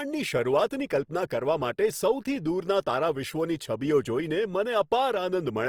શરૂઆતની કલ્પના કરવા માટે સૌથી દૂરના તારાવિશ્વોની છબીઓ જોઈને મને અપાર આનંદ મળે